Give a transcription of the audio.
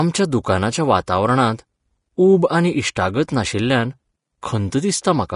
आमच्या दुकानाच्या वातावरणांत ऊब आनी इश्टागत नाशिल्ल्यान खंत दिसता म्हाका.